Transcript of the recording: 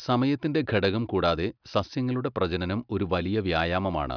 സമയത്തിന്റെ ഘടകം കൂടാതെ, സസ്യങ്ങളുടെ പ്രജനനം ഒരു വലിയ വ്യായാമമാണ്.